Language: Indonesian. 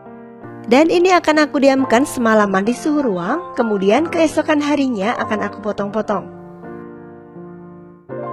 Dan ini akan aku diamkan semalaman di suhu ruang, kemudian keesokan harinya akan aku potong-potong.